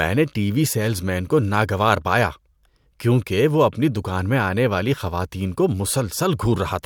میں نے TV salesman کو ناگوار پایا کیونکہ وہ اپنی دکان میں آنے والی خواتین کو مسلسل گھور رہا